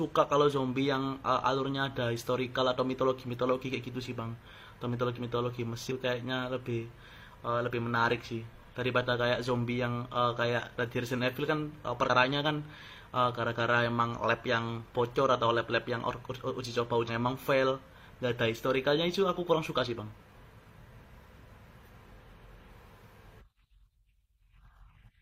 suka kalau zombie yang uh, alurnya ada historical atau mitologi-mitologi kayak gitu sih bang. Atau mitologi-mitologi Mesir kayaknya lebih uh, lebih menarik sih daripada kayak zombie yang uh, kayak Resident Evil kan uh, perkaranya kan uh, gara-gara emang lab yang bocor atau lab-lab yang or- u- uji coba emang fail nggak ada historikalnya itu aku kurang suka sih bang.